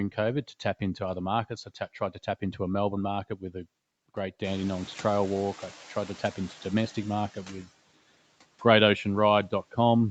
COVID to tap into other markets. I tried to tap into a Melbourne market with a great Dandenongs Trail Walk. I tried to tap into domestic market with GreatOceanRide.com,